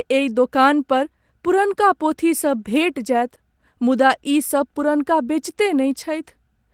एहि दोकान पर पुरनका पोथीसब भेटि जायत मुदा ई सब पुरनका बेचिते नहि छथि,